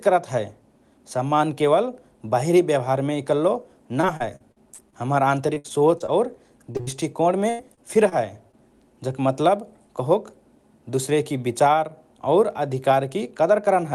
करत हए । सम्मान केवल बाहिरी व्यवहारमे इकल्लो ना हए, हमर आन्तरिक सोच और दृष्टिकोणमे फिर हए । जक मतलब कहोक दुसरेकि विचार और अधिकारकि कदर करन